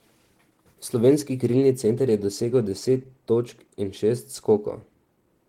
Slovenski krilni center je dosegel deset točk in šest skokov.